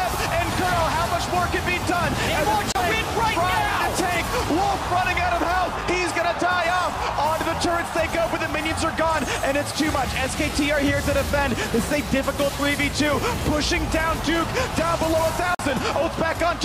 minions are gone, and it's too much. SKT are here to defend. This is a difficult 3v2. Pushing down Duke, down below 1,000. Oath back on